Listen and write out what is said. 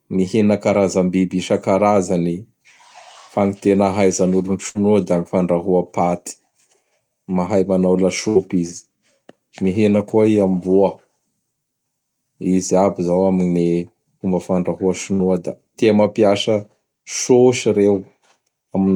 Mihina karazam-biby isan-karazany. Fa gn tena ahaizan'olo gn Sinoa da gn fandrahoa paty. Mahay manao lasopy izy. Mihina koa i amboa. Izy aby zao amigny fomba fandrahoa Sinoa. Da tia mampiasa sôsy reo am